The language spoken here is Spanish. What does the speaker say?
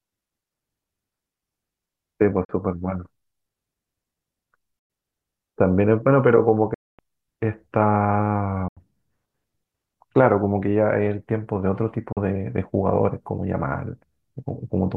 sí, pues súper bueno. También es bueno, pero como que está. Claro, como que ya es el tiempo de otro tipo de, de jugadores, como Yamal, como, como tú